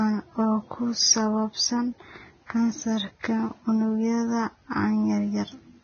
badan oo ku saabsan kansarka unugyada aan yareyn.